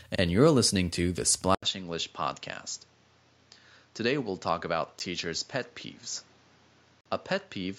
and you're listening to the Splash English Podcast. Today we'll talk about teachers' pet peeves. A pet peeve